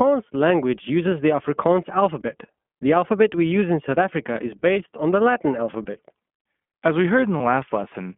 language uses the Afrikaans alphabet. The alphabet we use in South Africa is based on the Latin alphabet. As we heard in the last lesson,